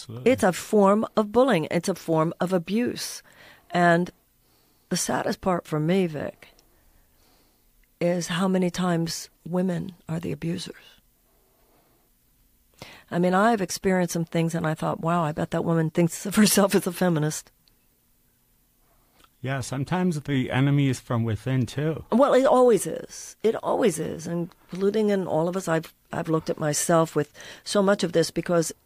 Absolutely. It's a form of bullying, it's a form of abuse. And the saddest part for me, Vic, is how many times women are the abusers. I mean, I've experienced some things and I thought, wow, I bet that woman thinks of herself as a feminist. Yeah, sometimes the enemy is from within too. Well, it always is. It always is, including in all of us. I've I've looked at myself with so much of this because